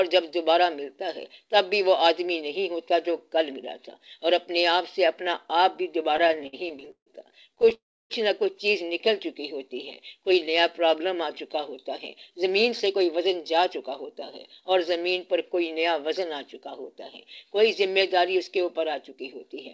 और जब दोबारा मिलता है तब भी वो आदमी नहीं होता जो कल मिला था और अपने आप से अपना आप भी दोबारा नहीं मिलता कुछ ना कुछ चीज़ निकल चुकी होती है कोई नया प्रॉब्लम आ चुका होता है ज़मीन से कोई वज़न जा चुका होता है और ज़मीन पर कोई नया वज़न आ चुका होता है कोई जिम्मेदारी उसके ऊपर आ चुकी होती है